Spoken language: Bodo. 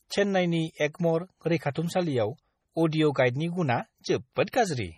चेन्नाईनि एगम'र रैखाथुमसालियाव अडिअ' गाइदनि गुनआ जोबोद गाज्रि!